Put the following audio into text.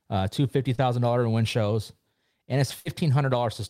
uh, two fifty thousand dollar to win shows, and it's fifteen hundred dollars to